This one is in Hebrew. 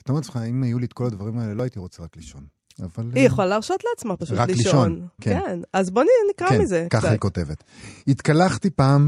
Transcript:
אתה אומר לעצמך, אם היו לי את כל הדברים האלה, לא הייתי רוצה רק לישון. אבל... היא אה, יכולה להרשות לעצמה פשוט רק לישון. לישון. כן. כן, אז בואו נקרא כן, מזה. כן, ככה היא כותבת. התקלחתי פעם